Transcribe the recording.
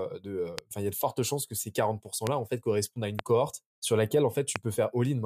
Enfin, de, il y a de fortes chances que ces 40%-là, en fait, correspondent à une cohorte sur laquelle en fait tu peux faire all-in